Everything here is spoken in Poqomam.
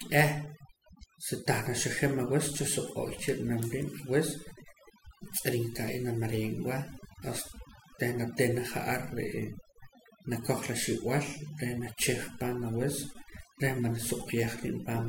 k'eh si tah naxijim awis chasuq'u'y cha nre'nam riib' awis tz'irinka' ya namareen wa hast reh natina ja'ar re'ee nakoj la xiib'al reh nachij paam awis reh marisuq'uyaj riib' paam